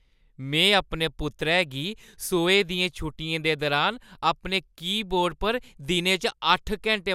में अपने पुत्तरै गी सोहे दियें छुट्टियें दे दुरान अपने कीबोर्ड पर दिनै च अट्ठ घैंटे